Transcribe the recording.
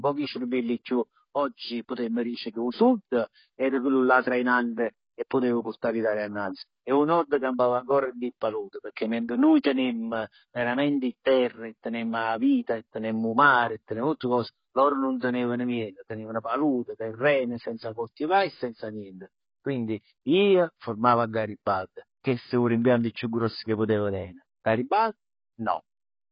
poc 'e cerviell 'e chiù, oggi putemm dicere che 'o Sud era chillullà trainante e che purtav l'Italia annanz. E 'o Nord campav ancora dint 'e paludi. Pecchè mentre nuje tenemm veramente 'e terre, tenemm 'a vita, tenemm 'o mare, tenemm tutt cos. Loro nun teneven niente. Teneven palude, terren, senza coltivà e senza niente. Quindi io fermavo a Garibaldi, chest' è 'o rimpianto chiù gruoss ca putev ten. Garibaldi no.